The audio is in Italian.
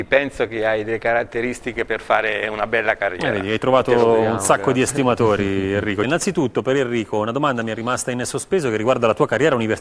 penso che hai delle caratteristiche per fare una bella carriera. Eh, hai trovato un sacco di estimatori, Enrico. Innanzitutto, per Enrico, una domanda mi è rimasta in sospeso che riguarda la tua carriera